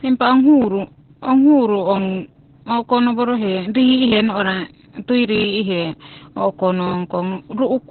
impa ong huuru, ong huuru ong o'konoworohe rii'he no'ra tui rii'he, o'konongkong